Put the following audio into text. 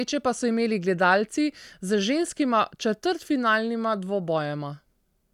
sreče pa so imeli gledalci z ženskima četrtfinalnima dvobojema.